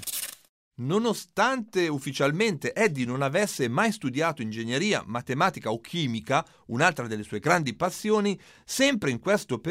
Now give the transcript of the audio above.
Nonostante ufficialmente Eddie non avesse mai studiato ingegneria, matematica o chimica, un'altra delle sue grandi passioni, sempre in questo